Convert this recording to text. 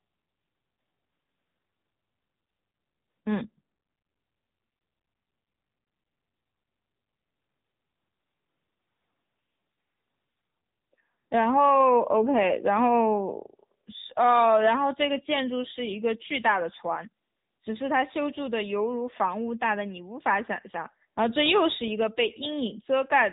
嗯，然后 OK，然后是哦，然后这个建筑是一个巨大的船，只是它修筑的犹如房屋大的你无法想象。然后这又是一个被阴影遮盖